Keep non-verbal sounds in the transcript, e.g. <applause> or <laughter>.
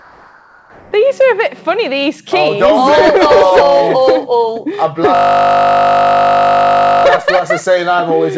<laughs> These are a bit funny, these oh, keys. Oh oh, oh, oh, oh, a, bad, That's, that's saying I've always